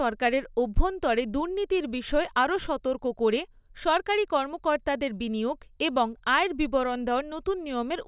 সরকারের অভ্যন্তরে দুর্নীতির বিষয়ে আরও সতর্ক করে সরকারি কর্মকর্তাদের বিনিয়োগ এবং আয়ের বিবরণ দেওয়ার নতুন নিয়মের